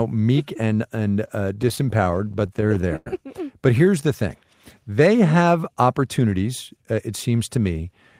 meek and and uh, disempowered, but they're there. but here's the thing: they have opportunities. Uh, it seems to me